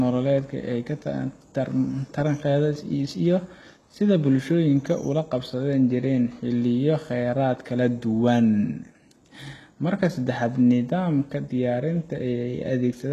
nololeedka taariikheed iyo sida ay bulshooyinku ula qabsan jireen xilliyo iyo kheyraad kala duwan. Marka saddexaad, nidaamka diyaarinta iyo u adeegidda